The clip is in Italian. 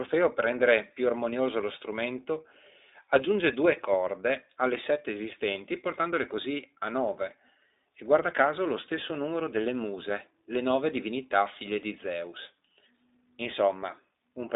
Orfeo, per rendere più armonioso lo strumento, aggiunge due corde alle sette esistenti, portandole così a nove, e guarda caso lo stesso numero delle muse, le nove divinità figlie di Zeus. Insomma, un